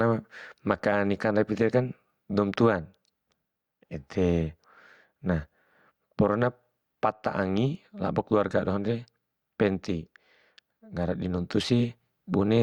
kai angika doum tuan, ede. Na, porona pata angi labo kelaurga dohonde penti. Ngara dinuntusi bune